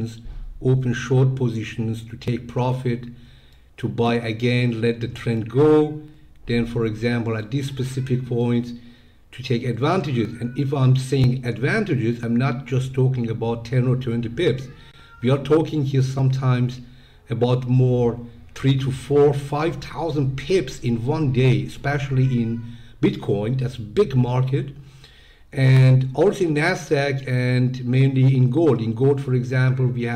open short positions to take profit, to buy again, let the trend go. Then, for example, at this specific point, to take advantages. And if I'm saying advantages, I'm not just talking about 10 or 20 pips. We are talking here sometimes about more three to four, 5,000 pips in one day, especially in Bitcoin. That's a big market. And also in NASDAQ and mainly in gold. In gold, for example, we